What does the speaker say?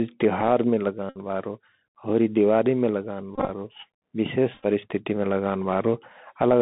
तिज तिउहारमे लगान बारो, होरि दिवारिमे लगान बारो, विशेष परिस्थितिमे लगान बारो